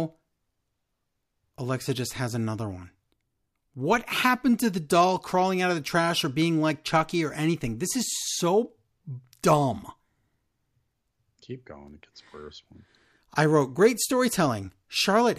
Alexa just has another one. What happened to the doll crawling out of the trash or being like Chucky or anything? This is so dumb. Keep going. It gets worse. I wrote great storytelling. Charlotte,